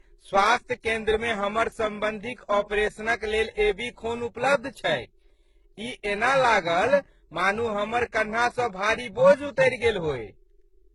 स्वास्थ्य केन्द्रमे हमर सम्बन्धीक ऑपरेशनक लेल एबी खून उपलब्ध छैक। ई एना लागल मानू हमर कन्हासँ भारी बोझ उतरि गेल होय।